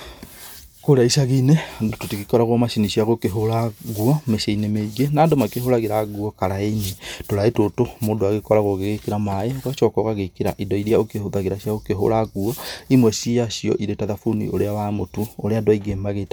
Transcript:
Kũrĩa icagi-inĩ tũtigĩkoragwo macini cia gũkĩhũra nguo mĩciĩ-inĩ mĩingĩ, na andũ makĩhũragĩra nguo karaĩ-inĩ. Tũraĩ tũtũ mũndũ agĩkoragwo agĩkĩra maĩ, ũgacoka ũgagĩkĩra indo iria ũkĩhũthagĩra cia gũkĩhũra nguo, imwe ciacio irĩ ta thabuni ũrĩa wa mũtu, ũrĩa andũ aingĩ magĩtaga